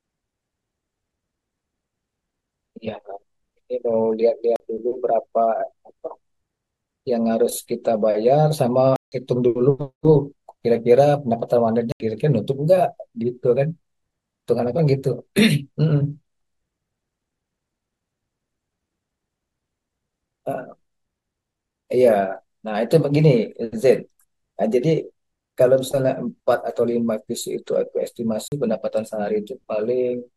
Ya, ini mau lihat-lihat dulu berapa apa yang harus kita bayar sama hitung dulu kira-kira pendapatan wanitanya kira-kira nutup enggak gitu kan. Hitungan apa gitu. Mm-mm. Ah, Iya. Nah, itu begini Z. Nah, jadi kalau misalnya 4 atau 5 PC itu aku estimasi pendapatan sehari itu paling